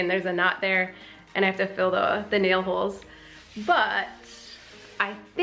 There's a knot there, and I have to fill the, the nail holes. But I